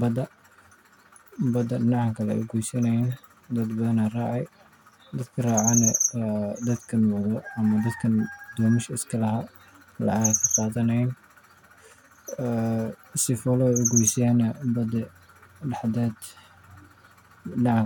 badda dhinaca loo geeyana, dadka dhooman leh lacag bay ka qaadaan dadka raca si loogu geeyo badda.